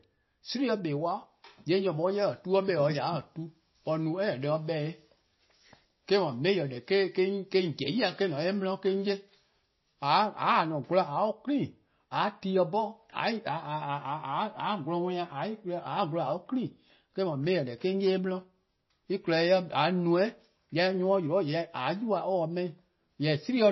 :yee' :mor nyor+ nor 'ye or-a'a: tu or 'beh-dih: :ya 'de or-a' tu, or no any deh a 'beh-dih-eh, eh-: no major deh 'on pobo ya 'on 'ye 'de eh 'di. :a 'ya :a-a'a: gwlor clean, :a 'ye tu+-dih 'bhorn :a 'ye :a-a'a: gwlor clean. Eh-: no major deh 'on 'ye 'de eh 'di. En klehkpeh :mor :a no-ih', :yee' mor nyor+ 'yle :yee' :a yuba :se-' 'meh 'i. Jorwor: